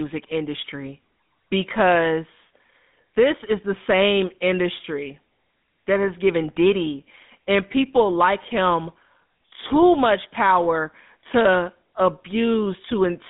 music industry because this is the same industry that has given Diddy and people like him too much power to abuse, to